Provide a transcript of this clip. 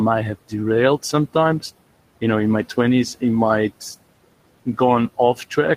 might have derailed sometimes. You know, in my 20s, it might gone off track